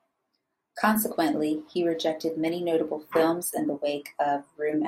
Consequently, he rejected many notable films in the wake of "Room